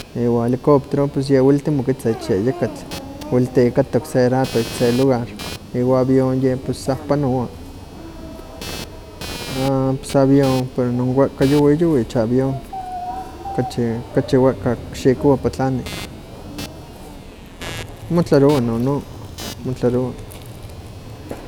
iwa helicóptero ye welti moketza ich yeykatl, welti ihkatok se rato ich se lugar iwa avión ye sah panowa, ah pues avión, para non wehka yuwi ich avión, kachi kachi wehka kixikowa patlani, motlarowa nono, motlarowa.